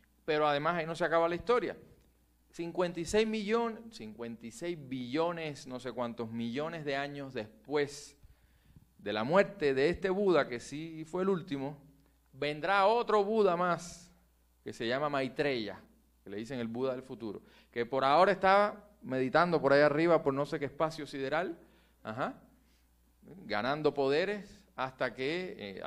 Pero además ahí no se acaba la historia. 56 millones, 56 billones, no sé cuántos millones de años después de la muerte de este Buda, que sí fue el último, vendrá otro Buda más, que se llama Maitreya, que le dicen el Buda del futuro, que por ahora está meditando por ahí arriba, por no sé qué espacio sideral, Ajá. ganando poderes hasta que eh,